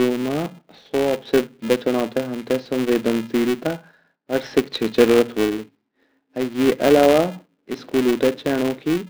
मा शो-ऑफ से बचंडो ते हमते संवेदनशीलता अर शिक्षे जरुरत वोली अर येगा आलावा स्कूलु ते चैंडू की